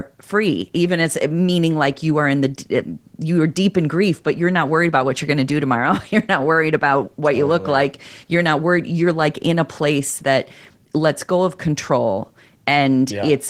free. Even as meaning like you are in the you are deep in grief, but you're not worried about what you're going to do tomorrow. You're not worried about what you look like. You're not worried. You're like in a place that lets go of control and yeah. it's